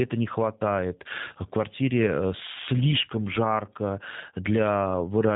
не хватает, в квартире слишком жарко для